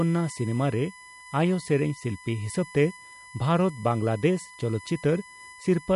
cinema ᱨᱮ ᱟᱭᱚ ᱥᱮᱨᱮᱧ ᱥᱤᱞᱯᱤ ᱦᱤᱥᱟᱵ ᱛᱮ ᱵᱷᱟᱨᱚᱛ ᱵᱟᱝᱞᱟᱫᱮᱥ ᱪᱚᱞᱚᱪᱤᱛᱟᱹᱨ ᱥᱤᱨᱯᱟᱹ